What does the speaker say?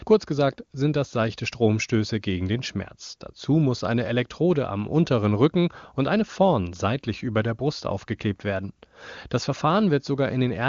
Kurz gesagt sind das seichte Stromstöße gegen den Schmerz. Dazu muss eine Elektrode am unteren Rücken und eine vorn seitlich über der Brust aufgeklebt werden. Das Verfahren wird sogar in den